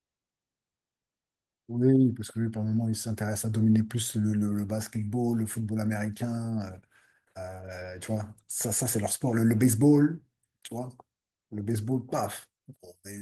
Oui, oui, parce que lui, par moment, il s'intéresse à dominer plus le, le, le basketball, le football américain. euh, euh, tu vois, ça, ça c'est leur sport. Le, le baseball, tu vois, le baseball, paf. Bon, et